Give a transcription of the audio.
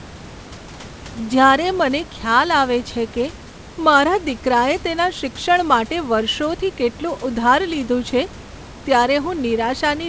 જ્યારે મને ખ્યાલ આવે છે કે મારા દીકરાએ તેના શિક્ષણ માટે વર્ષોથી કેટલું ઉધાર લીધું છે, ત્યારે હું નિરાશાની